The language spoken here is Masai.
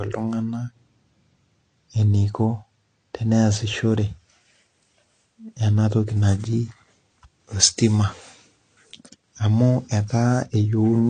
iltung'anak eneiko teneesishore ena toki naji ostima amu etaa eyieuni